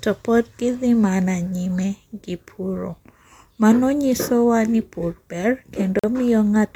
topod gidhi mana nyime gi puro. Mano nyisowa ni pur ber kendo miyo ng'ato